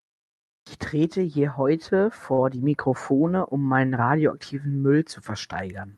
Ich trete hier heute vor die Mikrofone, um meinen radioaktiven Müll zu versteigern.